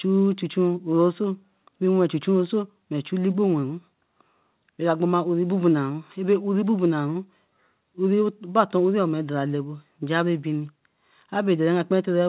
chu chun chun wen so, rinwe chun chun oso, chu oligbo wen ru. araru abubuna baton wey ara lebo, nja bere bini. Abe darey mba kparan tere